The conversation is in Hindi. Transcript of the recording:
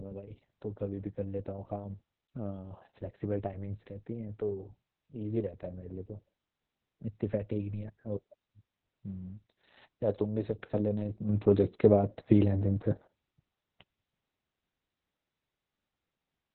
है भाई तो कभी भी कर लेता हूँ काम फ्लेक्सिबल टाइमिंग्स रहती हैं तो इजी रहता है मेरे लिए तो इतनी फैटिग नहीं है हम्म, या तुम भी शिफ्ट कर लेना इन प्रोजेक्ट्स के बाद फ्रीलांसिंग पे